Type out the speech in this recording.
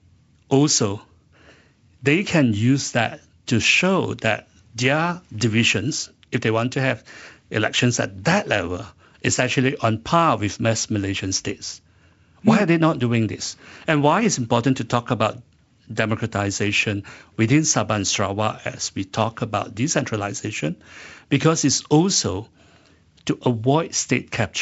also, they can use that to show that their divisions, if they want to have elections at that level, is actually on par with mass Malaysian states. Why are they not doing this? And why it important to talk about democratization within Sabah and Sarawak as we talk about decentralization? Because it's also to avoid state capture.